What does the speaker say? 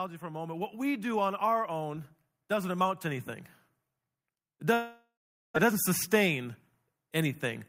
for a moment, what we do on our own doesn't amount to anything. It doesn't It doesn't sustain anything.